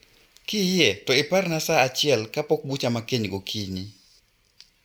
Kiyie to iparna saa achiel kapok bucha ma kiny gokininyi.